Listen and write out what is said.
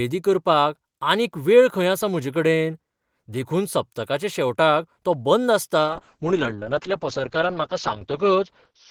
करपाक आनीक वेळ खंय आसा म्हजेकडेन देखून सप्तकाच्या शेवटाक तो बंद आसता म्हूण लंडनांतल्या पसरकारान म्हाका सांगतकच